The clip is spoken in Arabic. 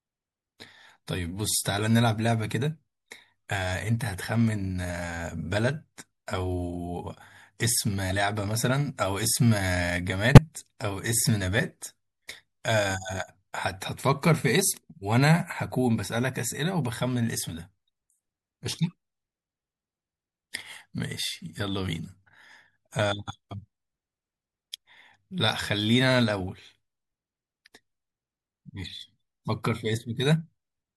طيب بص تعالى نلعب لعبة كده آه انت هتخمن آه بلد او اسم لعبة مثلا او اسم آه، جماد او اسم نبات آه هت هتفكر في اسم وانا هكون بسألك اسئلة وبخمن الاسم ده قشطة ماشي يلا بينا لا خلينا انا الاول ماشي فكر في اسم كده